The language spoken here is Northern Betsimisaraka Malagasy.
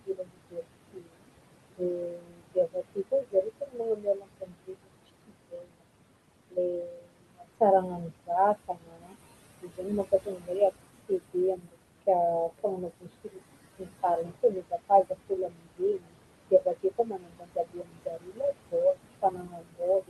de la liberté oe de de avake kô zare tegna magname lanjagny be le endriky ivelagny le hatsaragnagn'ny vatagna de zegny mampatonga zare avancé be amy resaka fagnagnaovagna chirurgie sy ny tarigny tô miazakazaky olo amindregny de avake koa magnandanja be aminjare le vôla, fagnagambôla